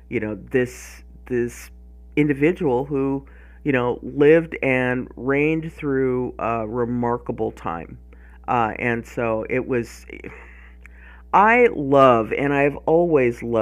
You know, this this individual who you know lived and reigned through a remarkable time, uh, and so it was. I love, and I've always